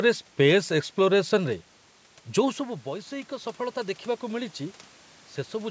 space ଏକ୍ସପ୍ଲୋରେସନ୍‌ରେ ଯୋଉ ସବୁ ବୈଷୟିକ ସଫଳତା ଦେଖିବାକୁ ମିଳିଚି, ସେସବୁ